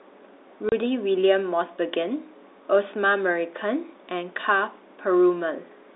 Rudy William Mosbergen Osman Merican and Ka Perumal